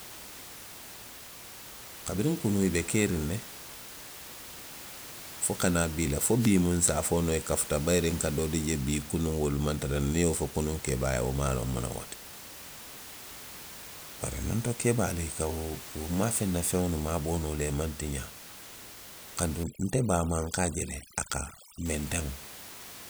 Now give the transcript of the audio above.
kabiriŋ kunuŋ i be keeriŋ ne, fo ka naa bii la fo bii moo se a fo noo i kafuta bayiri i ka doolu je jee bii kunuŋ wolu maŋ tara, niŋ i ye wo fo kunuŋ keebaa ye, wo maŋ a loŋ muŋ noŋ wo ti. Bari nuŋ to keebaalu i ka wo, wo maafeŋ na feŋolu maaboo noo le i maŋ tiňaa. Anduŋ nte baamaa, nka a je le, a ka menteŋo,